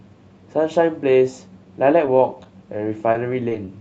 Sunshine Place Lilac Walk and Refinery Lane